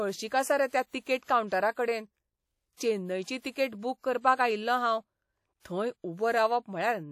हळशीक आसा रे त्या तिकेट कावंटराकडेन. चेन्नयची तिकेट बूक करपाक आयिल्लो हांव. थंय उबो रावप म्हळ्यार